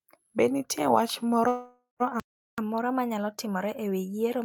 Be nitie wach moro amora ma nyalo timore e wi yiero mar jatend